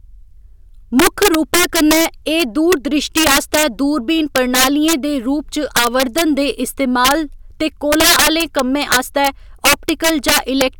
मुक्ख रूपै कन्नै, एह्‌‌ दूर द्रिश्टी आस्तै दूरबीन प्रणालियें दे रूप च आवर्धन दे इस्तेमाल ते कोला आह्‌लें कम्में आस्तै आप्टिकल जां